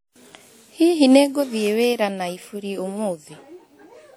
Hihi nĩ ngũthiĩ wĩra na iburi ũmũthĩ?